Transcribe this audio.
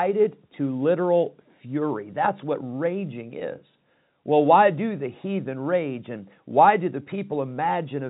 to literal fury. That's what raging is. Well, why do the heathen rage and why do the people imagine a